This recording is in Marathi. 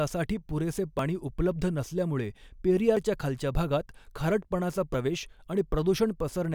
पुरेसे पाणी उपलब्ध नसल्यामुळे पेरियारच्या खालच्या भागात खारटपणाचा प्रवेश आणि प्रदूषण पसरण्याच्या